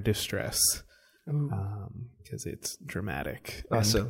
Distress. Um, because it's dramatic awesome. and